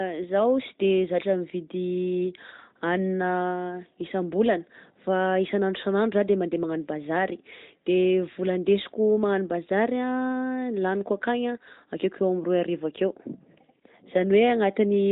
Zao sy de zatra mividy hanina isambolana, fa isanandro isanandro zaho de mande magnano bazary de vola ndesiko magnano bazary a lagniko akagny akekeo amin'ny roy arivo akeo, zany hoe ao anatin'ny